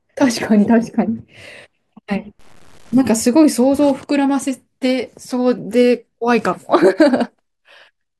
確かに、確かに。はいなんかすごい想像を膨らませてそうで怖いかも。